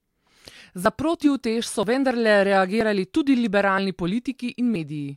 Za protiutež so vendarle reagirali tudi liberalni politiki in mediji.